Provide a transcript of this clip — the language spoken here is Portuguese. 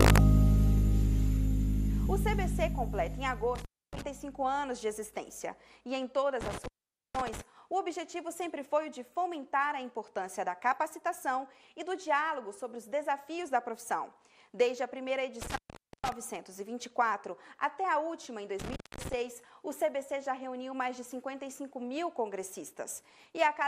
O CBC completa em agosto 95 anos de existência e em todas o objetivo sempre foi o de fomentar a importância da capacitação e do diálogo sobre os desafios da profissão. Desde a primeira edição 1924 até a última em 2016, o CBC já reuniu mais de 55 mil congressistas. E a cada